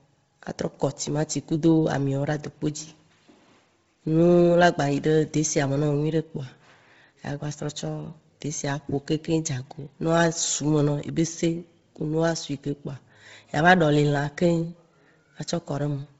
atrɔ kɔ tsimatsi kudo amiawo ɖa dokpo dzi, nuwo la gba yi ɖe desia me nɔwò nyuiɖe kpoa, ya gba trɔ tsɔ desia aƒokeŋkeŋ dza go, nuwo asu me nɔ, yebese ku nuwo asui keŋ kpoa, ya va ɖoli lã keŋ atsɔ kɔ ɖe eme